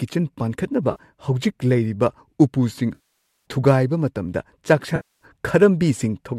kitchen ꯄꯥꯟꯈꯠꯅꯕ ꯍꯧꯖꯤꯛ ꯂꯩꯔꯤꯕ ꯎꯄꯨꯁꯤꯡ ꯊꯨꯒꯥꯏꯕ ꯃꯇꯝꯗ ꯆꯥꯛꯁꯪꯗ ꯈꯔꯝꯕꯤꯁꯤꯡ